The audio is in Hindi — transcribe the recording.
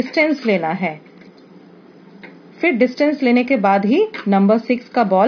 डिस्टेंस लेना है फिर डिस्टेंस लेने के बाद ही नंबर सिक्स का बॉल